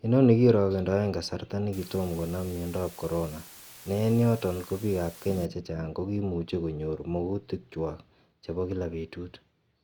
Inoni kirogendoen kasarta nekitom konam miondab corona, ne en yoton ko bik ab kenya chechang kokimuche konyor mogutikchwak chebo kila betut.